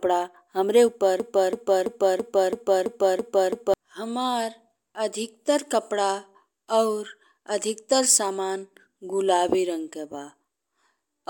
कपड़ा हमरे ऊपर हमार अधिकतर कपड़ा और अधिकतर सामान गुलाबी रंग के बा